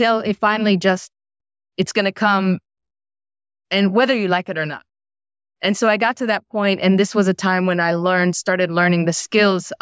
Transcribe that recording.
it finally just it's going to come, and whether you like it or not. And so I got to that point, and this was a time when I learned, started learning the skills